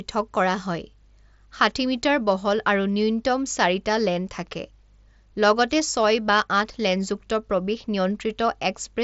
পৃথক কৰা হয়, ষাঠি মিটাৰ বহল আৰু ন্যূনতম চাৰিটা লেন থাকে, লগতে ছয় বা আঠ লেনযুক্ত প্ৰৱেশ নিয়ন্ত্ৰিত